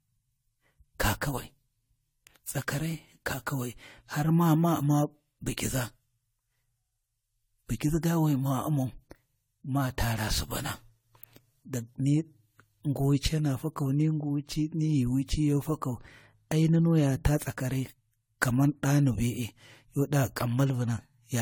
kakawai tsakarai kakawai, har ma ma U’ma bukiza, bukiʒi ga wi ma U’ma, ma tara subana di-ni nguwi cina fakai, ni nguwi ci, ni yuuwi ci ya fakau, ai nunu ya taa tsakarai kaman ni ɗani be’e, yu ɗa kan malvuna ya